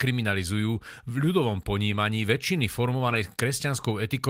nekriminalizujú, v ľudovom ponímaní väčšiny formovanej kresťanskou etikou